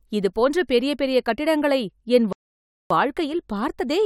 இதுபோன்ற பெரிய பெரிய கட்டிடங்களை என் வாழ்க்கையில் பார்த்ததே